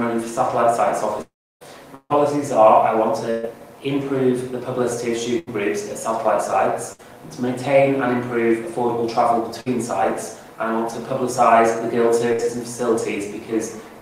running for Satellite Sites Officer. policies are I want to improve the publicity of student groups at satellite sites, to maintain and improve affordable travel between sites, and I want to publicise the guild services and facilities because